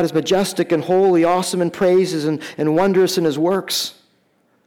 is majestic and holy, awesome in praises, and, and wondrous in his works.